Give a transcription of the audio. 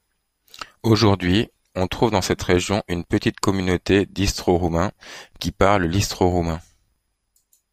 Aujourd’hui, on trouve dans cette région une petite communauté d’Istro-roumains, qui parlent l’istro-roumain.